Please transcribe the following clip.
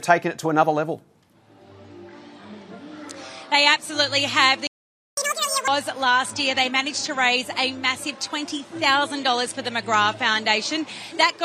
taken it to another level. They absolutely have. The inaugural year was last year. They managed to raise a massive $20,000 for the McGrath Foundation. That